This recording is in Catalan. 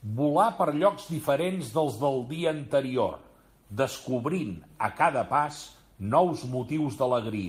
Volà per llocs diferents dels del dia anterior, descobrint, a cada pas, nous motius d'alegria.